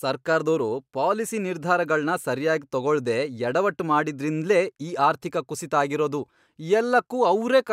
ಸರ್ಕಾರ್ದೋರು ಪಾಲಿಸಿ ನಿರ್ಧಾರಗಳ್ನ ಸರ್ಯಾಗ್ ತಗೊಳ್ದೇ ಎಡವಟ್ಟ್ ಮಾಡಿದ್ರಿಂದ್ಲೇ ಈ ಆರ್ಥಿಕ ಕುಸಿತ ಆಗಿರೋದು, ಎಲ್ಲಕ್ಕೂ ಅವ್ರೇ